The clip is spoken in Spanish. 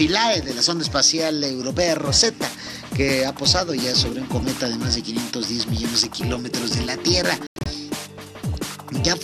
Philae de la sonda espacial europea Rosetta, que ha posado ya sobre un cometa de más de 510 millones de kilómetros de la Tierra. Ya